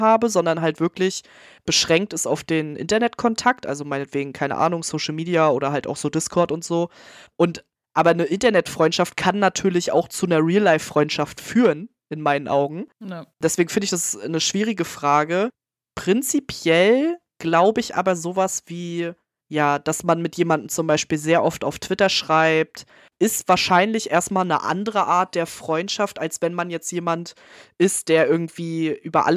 habe, sondern halt wirklich beschränkt ist auf den Internetkontakt, also meinetwegen, keine Ahnung, Social Media oder halt auch so Discord und so. Und aber eine Internetfreundschaft kann natürlich auch zu einer Real Life Freundschaft führen, in meinen Augen. Ja. Deswegen finde ich das eine schwierige Frage. Prinzipiell glaube ich aber sowas wie ja, dass man mit jemandem zum Beispiel sehr oft auf Twitter schreibt, ist wahrscheinlich erstmal eine andere Art der Freundschaft, als wenn man jetzt jemand ist, der irgendwie über alle